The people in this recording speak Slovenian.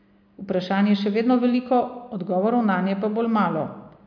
Vprašanj je še vedno veliko, odgovorov nanje pa bolj malo.